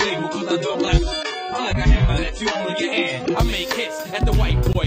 label 'cause I don't like. I'm like a hammer that you hold in your hand. I make hits at the white boy